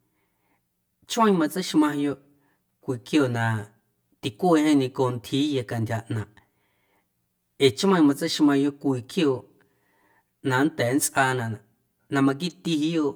chmeiiⁿ matseixmaⁿyoꞌ cwii quiooꞌ na ticueeꞌ jeeⁿ neiⁿncooꞌ ntyjiiya cantyja ꞌnaaⁿꞌ ee chmeiiⁿ matseixmaⁿyoꞌ cwii quiooꞌ na nnda̱a̱ nntsꞌaanaꞌ na maquiitiyoꞌ